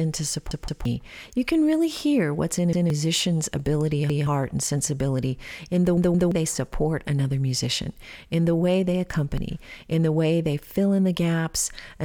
in to support me. You can really hear what's in a musician's ability and heart and sensibility in the way they support another musician, in the way they accompany, in the way they fill in the gaps